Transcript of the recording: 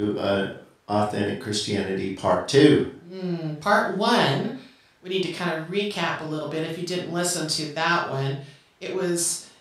a authentic Christianity part 2. Mm, part 1, we need to kind of recap a little bit if you didn't listen to that one. It was